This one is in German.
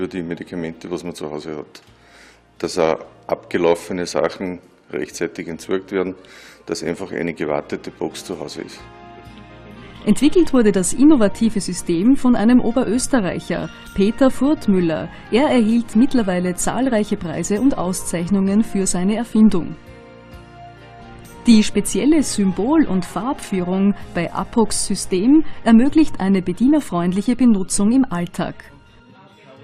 die Medikamente, was man zu Hause hat. Dass er abgelaufene Sachen rechtzeitig entsorgt werden, dass einfach eine gewartete Box zu Hause ist. Entwickelt wurde das innovative System von einem Oberösterreicher, Peter Furtmüller. Er erhielt mittlerweile zahlreiche Preise und Auszeichnungen für seine Erfindung. Die spezielle Symbol- und Farbführung bei Apox System ermöglicht eine bedienerfreundliche Benutzung im Alltag.